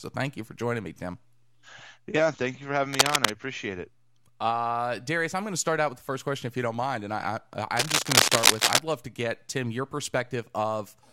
So thank you for joining me, Tim. Yeah, thank you for having me on. I appreciate it. Uh, Darius, I'm going to start out with the first question, if you don't mind, and I, I I'm just going to start with I'd love to get Tim your perspective of